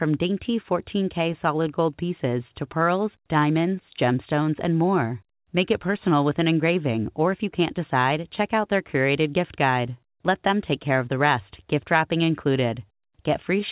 from dainty 14K solid gold pieces to pearls, diamonds, gemstones, and more. Make it personal with an engraving, or if you can't decide, check out their curated gift guide. Let them take care of the rest, gift wrapping included. Get free